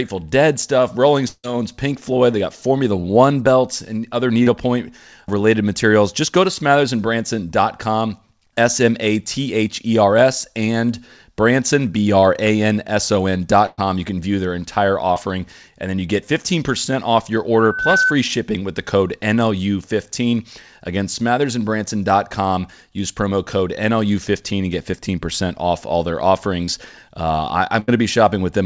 Grateful Dead stuff, Rolling Stones, Pink Floyd. They got Formula One belts and other needlepoint related materials. Just go to smathersandbranson.com, S M A T H E R S, and Branson, B R A N S O N dot com. You can view their entire offering, and then you get 15% off your order plus free shipping with the code NLU15. Again, smathersandbranson.com. Use promo code NLU15 and get 15% off all their offerings uh, I, am going to be shopping with them